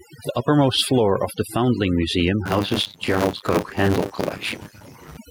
The uppermost floor of the Foundling Museum houses the Gerald Coke Handel Collection.